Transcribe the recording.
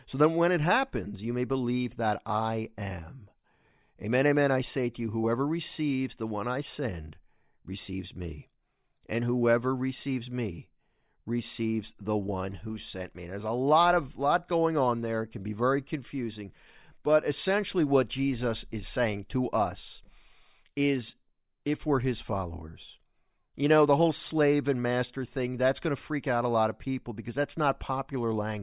so that when it happens, you may believe that I am. Amen, amen, I say to you, whoever receives the one I send receives me, and whoever receives me receives the one who sent me. There's a lot of lot going on there. It can be very confusing. But essentially what Jesus is saying to us is if we're his followers. You know, the whole slave and master thing, that's going to freak out a lot of people because that's not popular